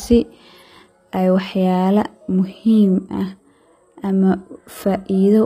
si aay wax yaala muhiim ah ama faida